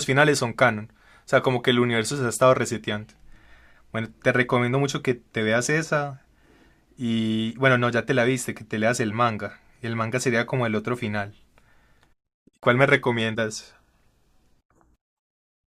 los finales son canon. O sea, como que el universo se ha estado reseteando. Bueno, te recomiendo mucho que te veas esa. Y bueno, no, ya te la viste, que te leas el manga. El manga sería como el otro final. ¿Cuál me recomiendas?